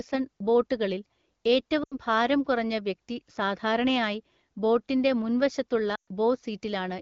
person ബോട്ടുകളിൽ, ഏറ്റവും ഭാരം കുറഞ്ഞ വ്യക്തി സാധാരണയായി ബോട്ടിൻ്റെ മുൻവശത്തുള്ള ബോ സീറ്റിലാണ്